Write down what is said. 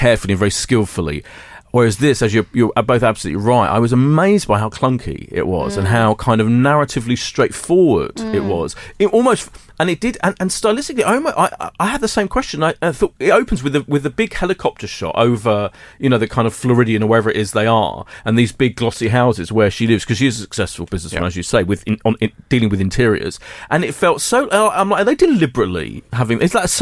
carefully and very skillfully. Whereas this, as you're, you're, both absolutely right, I was amazed by how clunky it was mm. and how kind of narratively straightforward mm. it was. It almost and it did. And, and stylistically, I, I, I had the same question. I, I, thought it opens with the with the big helicopter shot over you know the kind of Floridian or wherever it is they are, and these big glossy houses where she lives because she's a successful businessman, yeah. as you say, with in, on in, dealing with interiors. And it felt so. Uh, I'm like, are they deliberately having? It's like